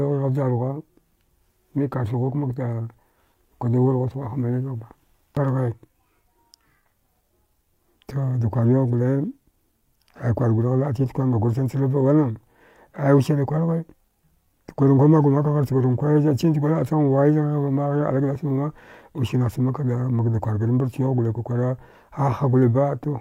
kwalighighe vjarghuwa mak karfi ghuwa kada wurghudaft ghwa. a ha manwizaghba azghe to da kwarwigh gole ai kwargurigh laɗtitkwa ngagur chanchanava wanan aya wisida kwarghe gurankwa magwmamag gharchgurankwa zɗa chinchgur laɗchaghamwai zgighvama ghigh ali gdass vama wiskinada makda kwardil mbartchwigh gole kwakwara a ha goliba to